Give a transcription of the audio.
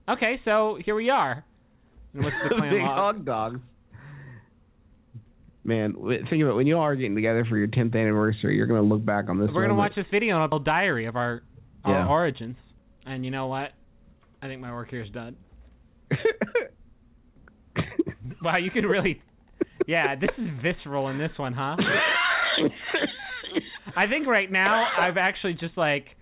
Okay, so here we are. And what's the Big log? hog dogs. Man, think about it. when you all are getting together for your 10th anniversary, you're going to look back on this. We're going to watch this video, and it'll little diary of our, our yeah. origins. And you know what? I think my work here is done. wow, you could really. Yeah, this is visceral in this one, huh? I think right now I've actually just like